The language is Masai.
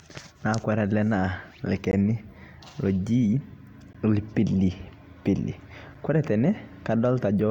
naa kore alee naa lkeni lojii lpilipilii kore tenee kadolitaa ajoo